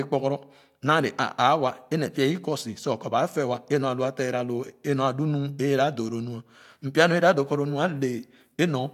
kpuguru naa le a aa waa e ne pya ikorsi sa o kɔ baa fɛ wa nor a lu a tera loo e nu alu nu doo lo nua m pya nu e da doo kɔ lo nu alɛɛ é nor